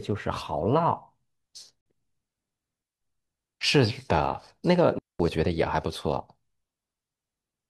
就是蚝烙，是的，那个我觉得也还不错，